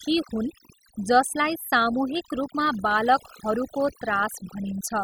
हुन् जसलाई सामूहिक रूपमा बालकहरूको त्रास भनिन्छ।